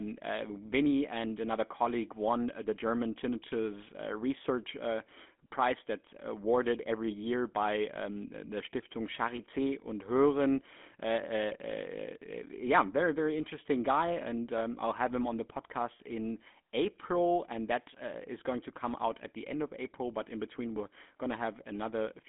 and another colleague won the German tinnitus research research uh, prize that's awarded every year by um, the Stiftung Charité und Hören. Uh, uh, uh, uh yeah, very, very interesting guy, and um, I'll have him on the podcast in April, and that uh, is going to come out at the end of April. But in between, we're going to have another